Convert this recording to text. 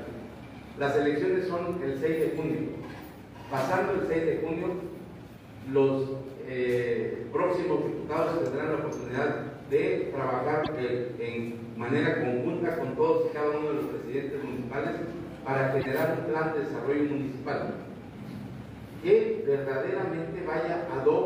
Las elecciones son el 6 de junio. Pasando el 6 de junio, los eh, próximos diputados tendrán la oportunidad de trabajar en manera conjunta con todos y cada uno de los presidentes municipales para generar un plan de desarrollo municipal que verdaderamente vaya a do